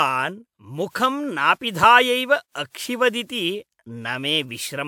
मुखं नापिधायैव अक्षिवदिति न मे विश्रम्भः।